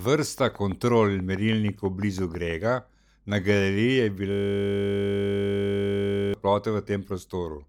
Vrsta kontrol in merilnikov blizu Grega na galeriji je bilo toploto v tem prostoru.